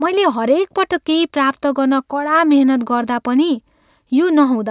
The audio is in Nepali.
मैले हरेक पटक केहि प्राप्त गर्न कडा मेहनत गर्दा पनि यो नहुँदा